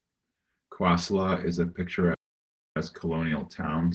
Cosala is a picturesque colonial town